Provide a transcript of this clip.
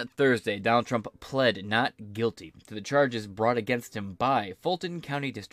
Thursday, Donald Trump pled not guilty to the charges brought against him by Fulton County District